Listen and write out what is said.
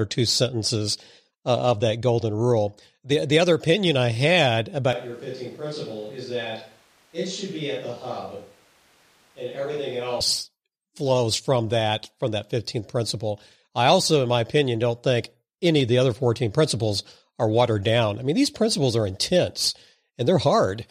or two sentences uh, of that golden rule the the other opinion i had about your 15 principle is that it should be at the hub and everything else flows from that from that 15th principle. I also, in my opinion, don't think any of the other 14 principles are watered down. I mean, these principles are intense and they're hard,